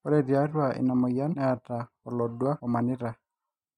ore tiatua ina moyian neeta olodua omanita